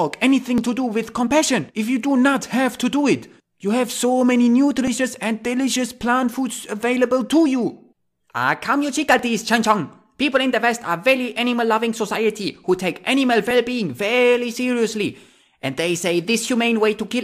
anything to do with compassion if you do not have to do it? You have so many nutritious and delicious plant foods available to you. Ah, come, you chikadis, Chang People in the West are very animal-loving society who take animal well-being very seriously. And they say this humane way to kill